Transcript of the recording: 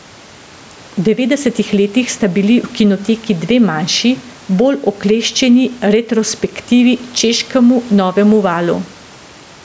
V devetdesetih letih sta bili v Kinoteki dve manjši, bolj okleščeni retrospektivi češkemu novemu valu.